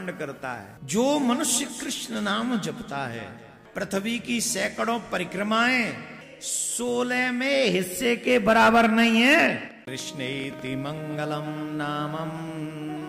करता है जो मनुष्य कृष्ण नाम जपता है पृथ्वी की सैकड़ों परिक्रमाएं सोलह में हिस्से के बराबर नहीं है कृष्ण मंगलम नामम